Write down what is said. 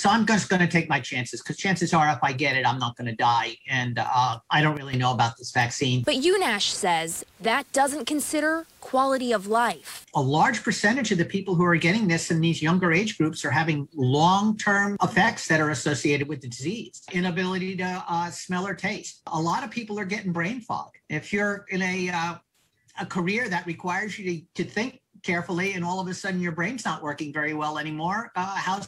so I'm just going to take my chances because chances are, if I get it, I'm not going to die. And uh, I don't really know about this vaccine. But Unnasch says that doesn't consider quality of life. A large percentage of the people who are getting this in these younger age groups are having long term effects that are associated with the disease, inability to uh, smell or taste. A lot of people are getting brain fog. If you're in a uh, a career that requires you to, to think carefully and all of a sudden your brain's not working very well anymore, uh, how's